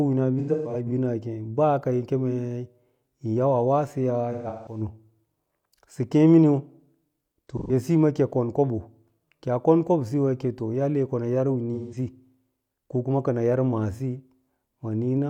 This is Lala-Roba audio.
wina bisawa baa kai kemei yin yau auwaasiyai yaa kono sɚ kêê miniu to edsiyi ma kɚi kon koɓo, ki yaa kon koɓo vawayi kem ate konɚ yar evin’isi kuma kɚ nɚ yar mansi ma nii na